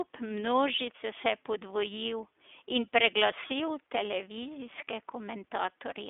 množice se je podvojil in preglasil televizijske komentatorje.